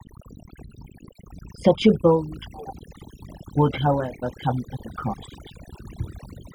Such a bold move would however come at a cost.